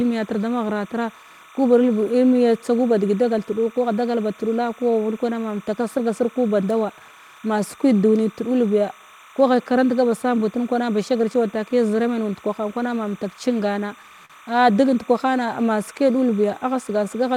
ilmniya tin dama ghratir kuba nəlbag dəgət dagal tadul kva baha dagal bat dull ku awnən kwana ma mtaka sirga-sirga ku ba ndawa ma zukwəy duni ta ɗulbiya ku agha karantga ba sinboard nən kwana ma ba sagir chay wa takwa zəra mən ba zəra mən kwanna ma umtak chinganna a dəg nda kwahana ma zəkay dul biya agha sigasig agha